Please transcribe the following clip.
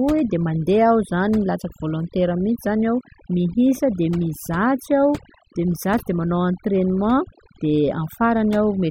roy de mandeha aho izany milatsaky volontaire mihintsy zany aho mihisa de mizatsa iaho, de mizatsy de manao entraînement, de amin'ny farany aho